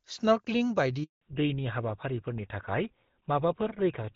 snorkelling बायदि दैनि हाबाफारिफोरनि थाखाय माबाफोर रैखाथि